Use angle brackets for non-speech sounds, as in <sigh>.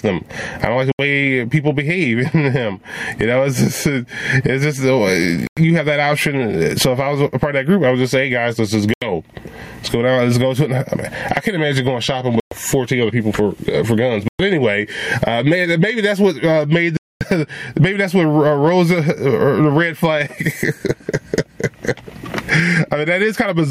them. I don't like the way people behave <laughs> in them. You know, it's just, it's just, you have that option. So if I was a part of that group, I would just say, hey guys, let's just go. Let's go down. Let's go to. I can not imagine going shopping with 14 other people for uh, for guns. But anyway, uh, maybe that's what uh, made the. <laughs> Maybe that's what uh, Rosa uh, the red flag. <laughs> I mean, that is kind of